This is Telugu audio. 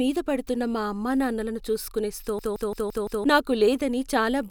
మీద పడుతున్న మా అమ్మానాన్నలను చూసుకునే స్థోమత నాకు లేదని చాలా